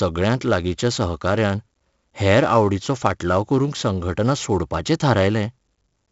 सगळ्यांत लागींच्या सहकाऱ्यान हेंर आवडीचो फाटलाव करूंक संघटना सोडपाचें थारायलें